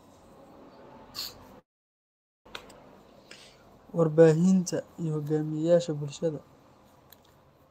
Warbaahinta iyo hogaamiyeyaasha bulshada